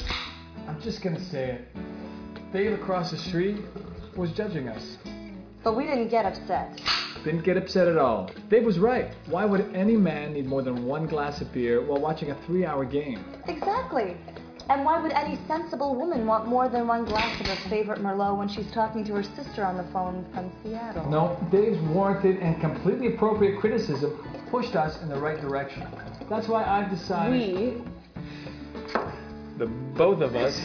I'm just gonna say it. Dave across the street was judging us. But we didn't get upset. Didn't get upset at all. Dave was right. Why would any man need more than one glass of beer while watching a three hour game? Exactly. And why would any sensible woman want more than one glass of her favorite Merlot when she's talking to her sister on the phone from Seattle? No, Dave's warranted and completely appropriate criticism pushed us in the right direction. That's why I've decided. We. The both of us.